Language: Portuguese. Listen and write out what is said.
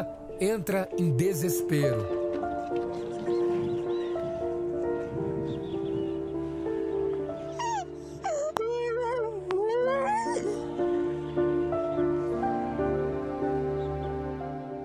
entra em desespero.